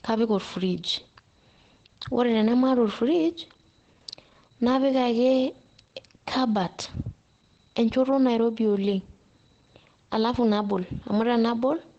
kapik olfridge ore tenamaata olfridge napik ake e kabat, enchoto nairobi oleng alafu nabol amu tenabol